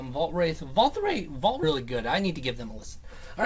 Vault Wraith. Vault Wraith, Vault really good. I need to give them a listen. All